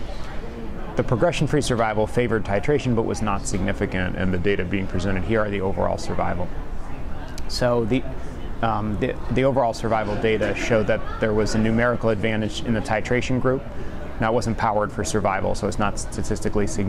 The progression free survival favored titration but was not significant, and the data being presented here are the overall survival. So the um, the, the overall survival data showed that there was a numerical advantage in the titration group. Now, it wasn't powered for survival, so it's not statistically